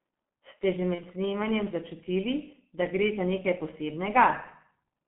Ste že med snemanjem začutili, da gre za nekaj posebnega?